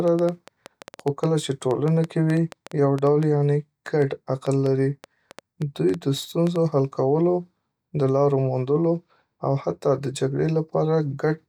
ده، خو کله چې ټولنه کې وي، یو ډول یعنی ګډ عقل لري دوی د ستونزو حل کولو، د لار موندلو، او حتی د جګړې لپاره ګډ